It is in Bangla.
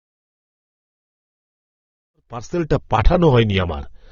ধরতে চাইছি না কারণ এখনও ওনার পার্সেলটা পাঠানো হয়নি আমার।